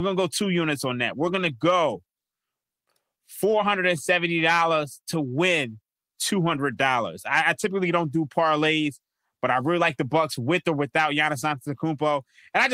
going to go two units on that. We're going to go $470 to win $200. I, I, typically don't do parlays, but I really like the Bucks with or without Giannis Antetokounmpo. And I